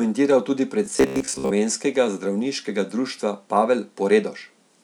komentiral tudi predsednik Slovenskega zdravniškega društva Pavel Poredoš.